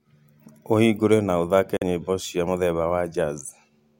ũhingũre na ũthake nyĩmbo cia mũthemba wa jazz